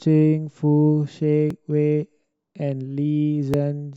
Sing Fock Siew Wah and Lee Zhen